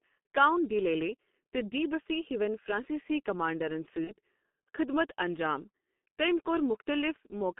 count de Lally تہٕ de Bussy ہٮ۪وین فرانسیسی کمانڈرن سۭتۍ خدمت انجام، تٔمۍ کوٚر مختلف موقعن